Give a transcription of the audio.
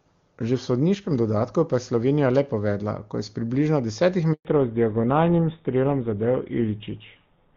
Že v sodniškem dodatku pa je Slovenija le povedla, ko je s približno desetih metrov z diagonalnim strelom zadel Iličić.